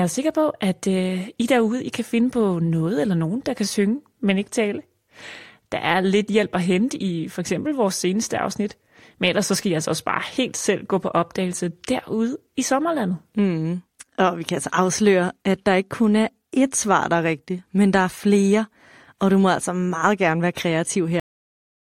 er sikker på, at øh, I derude I kan finde på noget eller nogen, der kan synge, men ikke tale. Der er lidt hjælp at hente i for eksempel vores seneste afsnit. Men ellers så skal I altså også bare helt selv gå på opdagelse derude i sommerlandet. Mm. Og vi kan altså afsløre, at der ikke kun er ét svar, der er rigtigt, men der er flere. Og du må altså meget gerne være kreativ her. Så